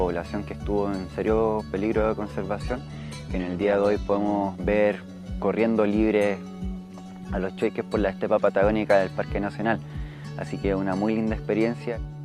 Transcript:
población que estuvo en serio peligro de conservación, que en el día de hoy podemos ver corriendo libre a los cheques por la estepa patagónica del Parque Nacional. Así que una muy linda experiencia.